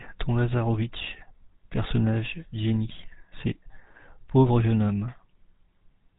ton LAZAROWITCH. {{personnage|JEN NY.|c}} Pauvre jeune homme …